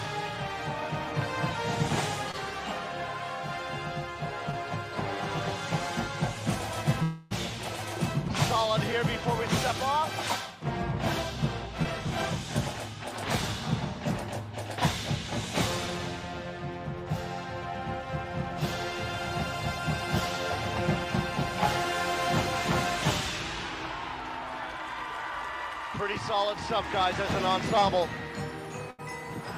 solid here before we step off. pretty solid stuff, guys, as an ensemble.